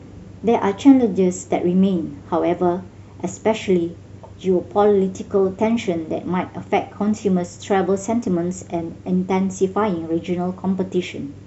there are challenges that remain however especially geopolitical tension that might affect consumer travel sentiments and intensifying regional competition